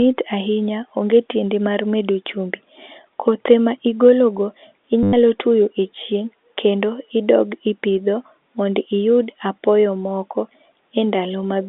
omit ahinya onge tiende keto e chumbi, kothe ma igolo go inyalo tuoyo e chieng kendo idog ipidho mondo iyud apoyo moko e ndalo ma